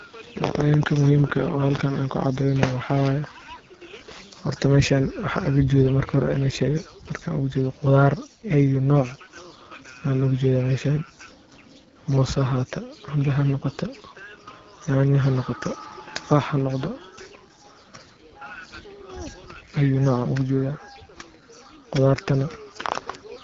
Meshan waxan oga jedha qudarta ayu noc hanoqoto, dhigaysa kuwo kor u qaada difaaca